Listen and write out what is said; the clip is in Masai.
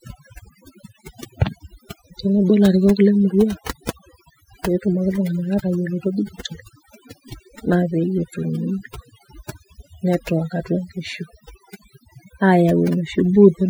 tenebo olarikok le murua pee etumoki iltung'anak aatayioloito dijitol naa pee eyietuni network atua nkishu aayau enoshi booth